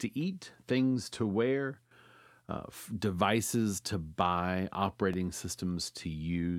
to eat, things to wear, uh, f- devices to buy, operating systems to use.